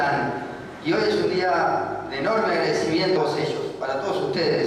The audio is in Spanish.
están. Y hoy es un día de enorme agradecimiento todos ellos, para todos